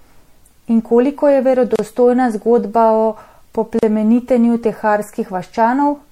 In koliko je verodostojna zgodba o poplemenitenju teharskih vaščanov?